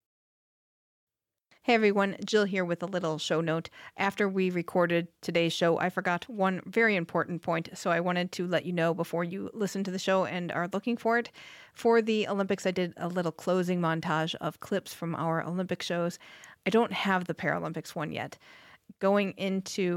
Hey everyone, Jill here with a little show note. After we recorded today's show, I forgot one very important point, so I wanted to let you know before you listen to the show and are looking for it. For the Olympics, I did a little closing montage of clips from our Olympic shows. I don't have the Paralympics one yet going into